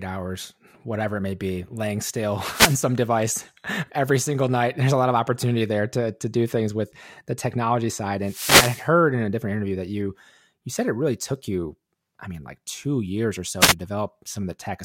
hours, whatever it may be, laying still on some device every single night. There's a lot of opportunity there to to do things with the technology side. And and I had heard in a different interview that you you said it really took you, I mean, like two years or so to develop some of the tech,